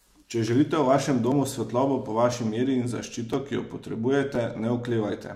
Če želite v vašem domu svetlobo po vaši meri in zaščito, ki jo potrebujete, ne oklevajte!